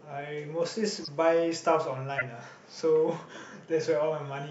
I mostly buy stuff online lah so that's where all my money